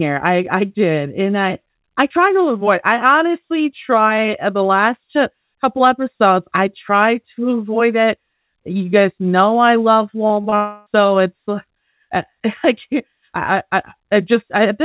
here. I I did, and I I try to avoid. I honestly try uh, the last t- couple episodes. I try to avoid it. You guys know I love Walmart, so it's. Uh, I can't, I, I, I just I, at